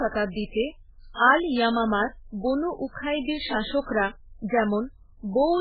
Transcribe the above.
শতাব্দীতে আল ইয়ামামার বনু উখাইদির শাসকরা যেমন বৌইদ